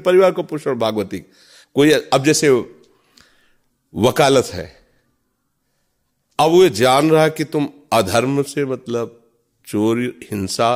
परिवार को पुरुष और भागवती कोई अब जैसे वकालत है अब वो जान रहा कि तुम अधर्म से मतलब चोरी हिंसा